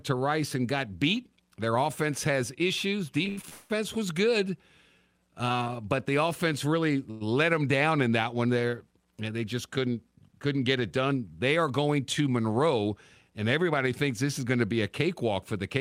to Rice and got beat. Their offense has issues. Defense was good, uh, but the offense really let them down in that one. There, and they just couldn't couldn't get it done. They are going to Monroe, and everybody thinks this is going to be a cakewalk for the